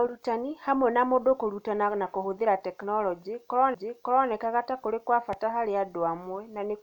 ũrutani, hamwe na mũndũ kũrutana na kũhũthĩra tekinoronjĩ, kũronekaga ta kũrĩ kwa bata harĩ andũ amwe, na nĩ